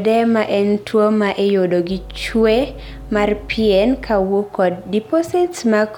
en tuo maa iyudo gi chue mar pien kawuok kod deposits mag